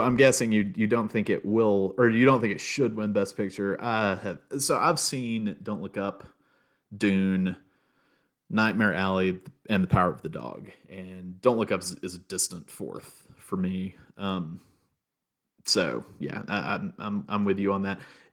I'm guessing you you don't think it will or you don't think it should win Best Picture. I have so I've seen Don't Look Up, Dune, Nightmare Alley, and The Power of the Dog, and Don't Look Up is, is a distant fourth for me. Um, so yeah, I, am I'm, I'm with you on that.